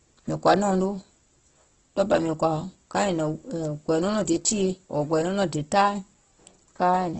mìŋ kɔ̀ȧ nɛ̀ɛ̀uŋ noo, ɗɔɔbȧ mìŋ kɔ̀ȧa ka nyɛ̀nɛ̀ŋ gɔ̀ɛ̀ɛ̀ nɔɔnɔŋ le tìyèe ɔ̀ɔ̀ gɔ̀ɛ̀ɛ̀ nɔɔnɔŋ le taai, kaa nyɛ̀nɛ̀ŋ,